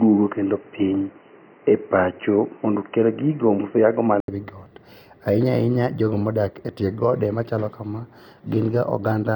uduogo kendo piny e pacho mondo kata gigo museago malo ainyaainya jogo modak e tie gode machalo kama ginga oganda